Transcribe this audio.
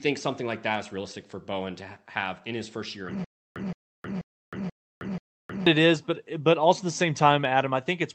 think something like that is realistic for Bowen to have in his first year in it is, but but also at the same time, Adam, I think it's